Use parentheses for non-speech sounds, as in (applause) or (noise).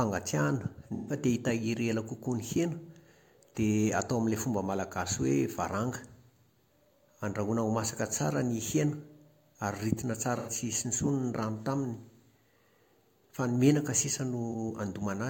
fampangatsiahana, te-hitahiry ela kokoa ny hena, dia (hesitation) atao amin'ilay fomba malagasy hoe varanga. (noise) Andrahoina ho masaka tsara ny hena ary ritina tsara tsy hisy intsony ny rano taminy fa ny menaka sisa no (hesitation) andomana